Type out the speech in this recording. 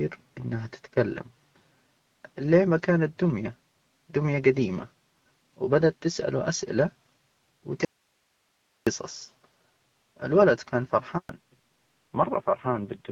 إنها تتكلم. اللعبة كانت دمية -دمية جديمة، وبدأت تسأله أسئلة، وتحكي جصص. الولد كان فرحان مرة فرحان